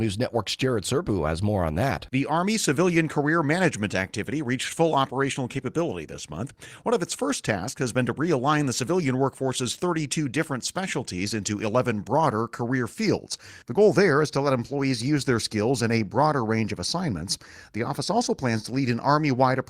News Network's Jared Serbu has more on that. The Army Civilian Career Management Activity reached full operational capability this month. One of its first tasks has been to realign the civilian workforce's 32 different specialties into 11 broader career fields. The goal there is to let employees use their skills in a broader range of assignments. The office also plans to lead an Army wide